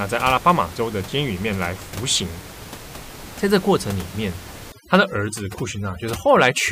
那在阿拉巴马州的监狱里面来服刑。在这过程里面，他的儿子库什纳，就是后来娶